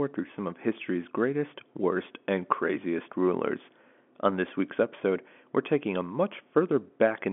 through some of history's greatest, worst, and craziest rulers. On this week's episode, we're taking a much further back in